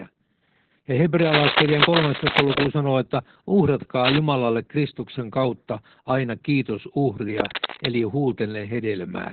– ja hebrealaiskirjan 13. luku sanoo, että uhratkaa Jumalalle Kristuksen kautta aina kiitosuhria, eli huultenne hedelmää.